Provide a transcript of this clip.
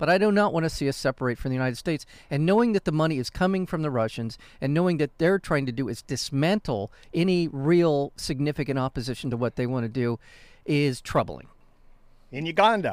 but I do not want to see us separate from the United States. And knowing that the money is coming from the Russians, and knowing that they're trying to do is dismantle any real significant opposition to what they want to do is troubling. In Uganda,